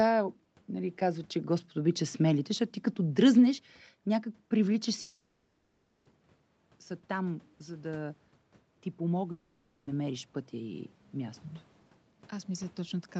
затова нали, казва, че Господ обича смелите, защото ти като дръзнеш, някак привличаш са там, за да ти помогнат намериш пътя и мястото. Аз мисля точно така